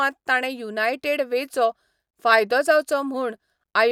ताणें युनायटेड वेचो फायदो जावचो म्हूण